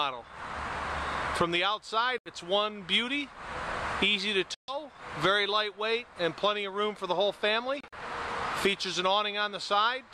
model. From the outside it's one beauty, easy to tow, very lightweight and plenty of room for the whole family. Features an awning on the side,